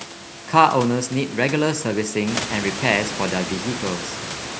car owners need regular servicing and repairs for their vehicles